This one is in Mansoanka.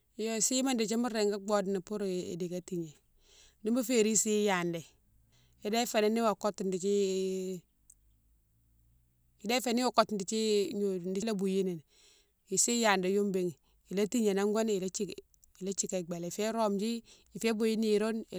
yo sima dékdi mo régui bode ni pourou idika tigné, ni mo férine si yadi idé fénan, ni wo kotou dékdi, idé fénan ni kotou dékdi gnodiou, dékdi ila boughi niné, isi yadi youne béne ila tigna nan koni, ila thiké, ila thiké bélé ifiyé rome dji, ifé bou nirone, ila